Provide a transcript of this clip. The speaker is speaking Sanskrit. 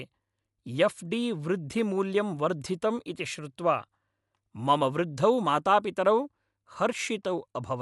एफ़्.डी. वृद्धिमूल्यं वर्धितम् इति श्रुत्वा मम वृद्धौ मातापितरौ हर्षितौ